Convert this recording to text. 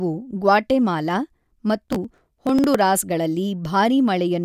Guatemala ಮತ್ತು ಹೊಂಡುರಾಸ್‌ಗಳಲ್ಲಿ ಭಾರೀ ಮಳೆಯನ್ನು